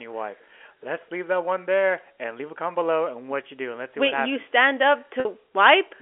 you wipe. Let's leave that one there and leave a comment below and what you do and let's see Wait, what happens. you stand up to wipe?